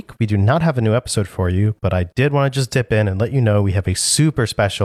We do not have a new episode for you, but I did want to just dip in and let you know we have a super special